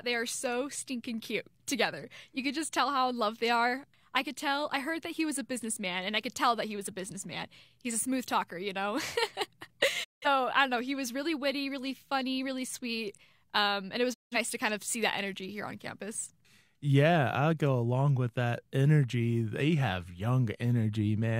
they are so stinking cute together. You could just tell how in love they are. I could tell, I heard that he was a businessman, and I could tell that he was a businessman. He's a smooth talker, you know? so I don't know, he was really witty, really funny, really sweet. Um, and it was nice to kind of see that energy here on campus. Yeah, I'll go along with that energy. They have young energy, man.